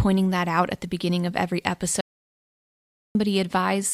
pointing that out at the beginning of every episode? somebody advise?